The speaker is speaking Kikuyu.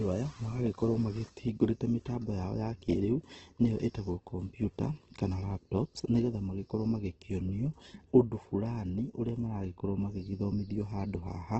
aya maragĩkorwo makĩhĩngũrĩte mĩtambo yao ya kĩrĩu nĩyo ĩtagwo computer, kana laptops, nĩgetha magĩkorwo magĩkĩonio ũndũ burani ũrĩa maragĩkorwo magĩgĩthomithio handũ haha,